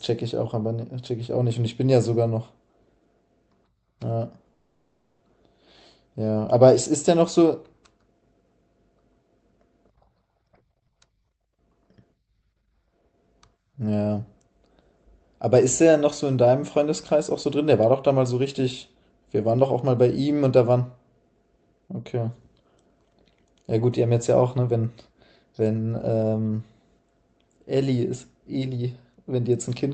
checke ich auch, aber ne, check ich auch nicht. Und ich bin ja sogar noch. Ja. Ja. Aber ist, ist der noch so. Ja. Aber ist der noch so in deinem Freundeskreis auch so drin? Der war doch da mal so richtig. Wir waren doch auch mal bei ihm und da waren. Okay. Ja gut, die haben jetzt ja auch, ne, wenn, wenn, ähm, Ellie ist Eli. Wenn die jetzt ein Kind